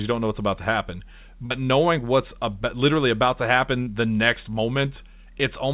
you don't know what's about to happen. But knowing what's ab- literally about to happen the next moment it's almost